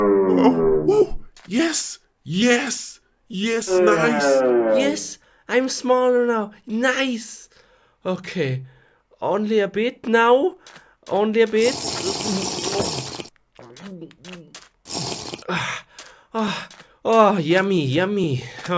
Oh, oh, yes, yes, yes, nice. Mm. Yes, I'm smaller now. Nice. Okay, only a bit now. Only a bit. Oh, oh yummy, yummy.